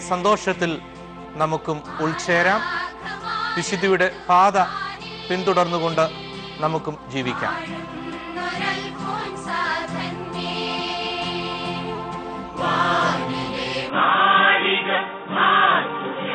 സന്തോഷത്തിൽ നമുക്കും ഉൾച്ചേരാം വിശുദ്ധിയുടെ പാത പിന്തുടർന്നുകൊണ്ട് നമുക്കും ജീവിക്കാം